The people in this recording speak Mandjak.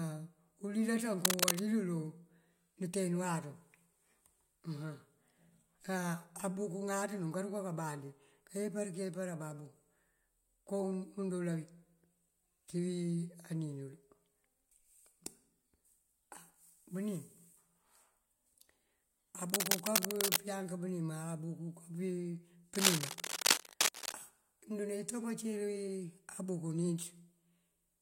alilanţanku oo alilanku nënteenuwaţun. Abuku ŋáaţ nun karuka kambandí kayempar këyempar ababu koowu ndoola wí ţí anínël. Bënim abuk kapëyank bënim, abuk kapënima mënduna këntopacir wí abuk níinţ.